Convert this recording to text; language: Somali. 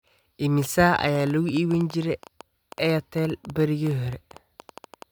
Imisa ayaa lagu iibin jiray airtel barigii hore?